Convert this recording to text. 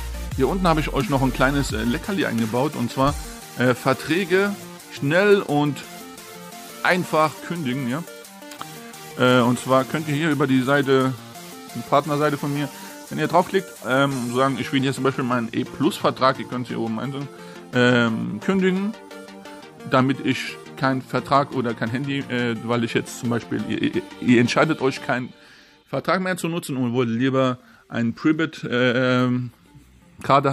hier unten habe ich euch noch ein kleines äh, Leckerli eingebaut. Und zwar äh, Verträge schnell und einfach kündigen. Ja? Äh, und zwar könnt ihr hier über die Seite, die Partnerseite von mir, wenn ihr draufklickt, ähm, sagen, ich will hier zum Beispiel meinen E-Plus-Vertrag, ihr könnt es hier oben einsehen, ähm, kündigen, damit ich keinen Vertrag oder kein Handy, äh, weil ich jetzt zum Beispiel, ihr, ihr, entscheidet euch keinen Vertrag mehr zu nutzen und wollt lieber einen Prebit äh, Karte